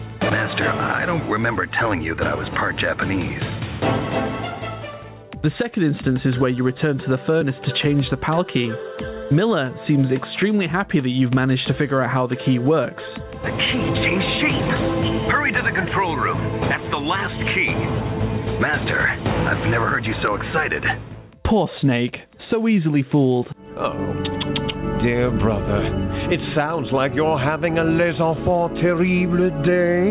Master, I don't remember telling you that I was part Japanese. The second instance is where you return to the furnace to change the PAL key. Miller seems extremely happy that you've managed to figure out how the key works. The key changed shape! Hurry to the control room. That's the last key. Master, I've never heard you so excited. Poor Snake, so easily fooled. Oh, dear brother. It sounds like you're having a les enfants terrible day.